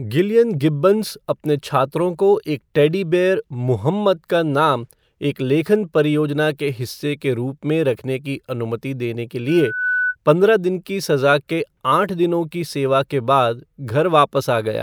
Gillian Gibbons अपने छात्रों को एक टेडी बेयर "मुहम्मद" का नाम एक लेखन परियोजना के हिस्से के रूप में रखने की अनुमति देने के लिए पंद्रह दिन की सजा के आठ दिनों की सेवा के बाद घर वापस आ गया